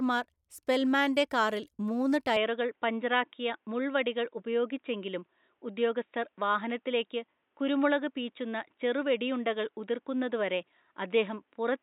സ്പെൽമാന്‍റെ കാറിൽ മൂന്ന് ടയറുകൾ പഞ്ചറാക്കിയ മുള്‍വടികള്‍ ഉപയോഗിച്ചെങ്കിലും ഉദ്യോഗസ്ഥർ വാഹനത്തിലേക്ക് കുരുമുളക് പീച്ചുന്ന ചെറുവെടിയുണ്ടകള്‍ ഉതിര്‍ക്കുന്നതുവരെ അദ്ദേഹം